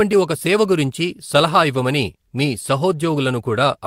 ఒక సేవ గురించి సలహా ఇవ్వమని మీ సహోద్యోగులను కూడా